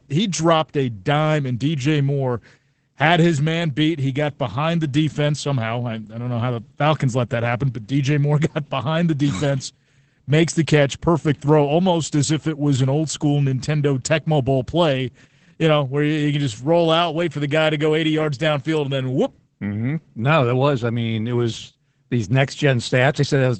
he dropped a dime, and DJ Moore had his man beat. He got behind the defense somehow. I, I don't know how the Falcons let that happen, but DJ Moore got behind the defense, makes the catch, perfect throw, almost as if it was an old school Nintendo Tecmo Bowl play, you know, where you, you can just roll out, wait for the guy to go 80 yards downfield, and then whoop. Mm-hmm. No, that was. I mean, it was these next gen stats. They said that was